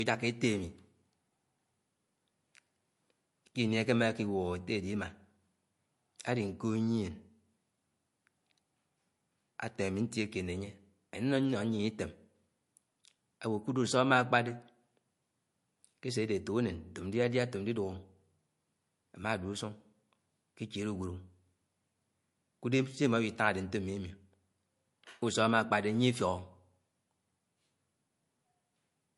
etté àmi-kìnì ekémeéké wuo ette adẽ imm̃a, àliñkóod nyién ámi ntié keẽd né añye, ãnye ánó nyién ìtém awo ùkùdó usọ amàkpãde késé adé etók unèn toom dìádiá toom ũdúk àmádué ùsúng echiéd m ùnwód ùkùdẽ sé imo iwitãng adẽ ntoóm mimi ùsó amakpade nyie ìfiókọ